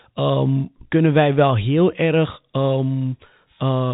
ehm, kunnen wij wel heel erg ehm, eh,